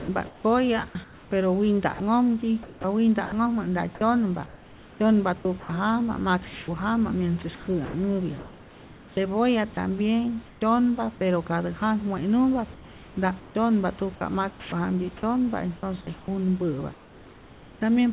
wä'npa't koya' pero winta'nhojtyi, ka winta'nhojmä nta tyonpa, tyonpa tuka jama', maksyku jama mientres ka'nhanhäpya, cebolla tambien tyonpa pero katä jakwe'nupap nta'p tyonpa, tuka, maksyku jamtyiyä tyonpa entonce junpä'pa, tambien